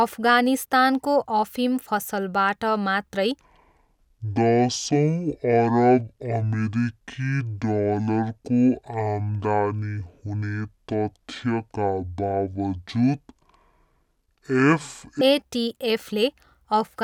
अफगानिस्तानको अफिम फसलबाट मात्रै दसौँ अरब अमेरिकी डलरको आम्दानी हुने तथ्यका बाबजुद एफएटिएफले